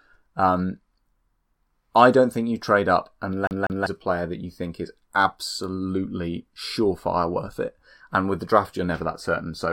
Um, I don't think you trade up unless is a player that you think is absolutely surefire worth it. And with the draft, you're never that certain. So